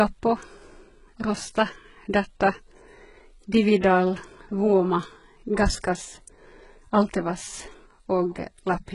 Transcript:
Gappo, Rosta, Daertta, Dividal, Vouma, Gaskas, Altevass og